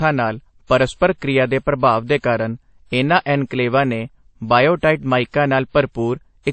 ਨਾਲ ਪਰਸਪਰ ਕ੍ਰਿਆ ਦੇ ਪ੍ਰਭਾਵ ਦੇ ਕਾਰਨ, ਇਨ੍ਹਾਂ ਐਨਕਲੇਵਾਂ ਨੇ ਬਾਇਓਟਾਈਟ ਮਾਈਕਾ ਨਾਲ ਭਰਪੂਰ ਇੱਕ